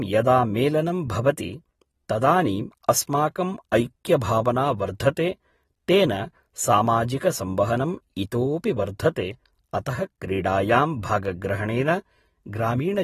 यदा मेलनं भवति तदानीम् अस्माकम् ऐक्यभावना वर्धते तेन सामाजिकसंवहनम् इतोपि वर्धते अतः क्रीडायां भागग्रहणेन